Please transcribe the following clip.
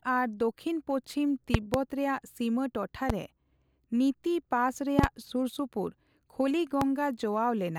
ᱟᱨ ᱫᱟᱠᱷᱤᱱᱼᱯᱩᱪᱷᱤᱢ ᱛᱤᱵᱵᱚᱛ ᱨᱮᱭᱟᱜ ᱥᱤᱢᱟᱹ ᱴᱚᱴᱷᱟ ᱨᱮ ᱱᱤᱛᱤ ᱯᱟᱥ ᱨᱮᱭᱟᱜ ᱥᱩᱨᱥᱩᱯᱩᱨ ᱠᱷᱚᱞᱤᱜᱚᱝᱜᱟ ᱡᱚᱣᱟᱣ ᱞᱮᱱᱟ